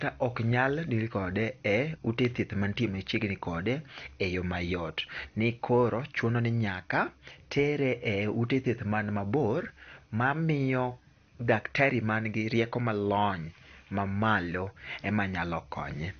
ok nyal deal kode e ute thieth mantie machiegni kode eyo mayot. Nikoro chuno ni nyaka tere e ute thieth man mabor mamiyo daktari man gi rieko lony mamalo ema nyalo konye.